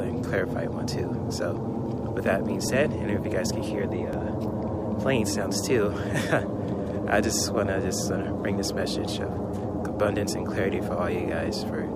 and clarified one too. So with that being said, and if you guys can hear the uh, plane sounds too, I just want to just uh, bring this message of abundance and clarity for all you guys for